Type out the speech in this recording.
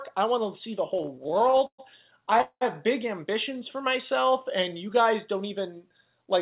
I want to see the whole world. I have big ambitions for myself, and you guys don't even like